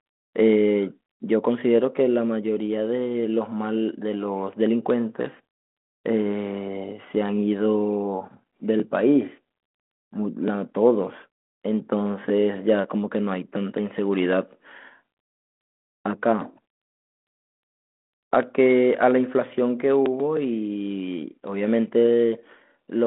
eh, yo considero que la mayoría de los mal, de los delincuentes eh, se han ido del país mu- la- todos. Entonces ya como que no hay tanta inseguridad acá. A que a la inflación que hubo y obviamente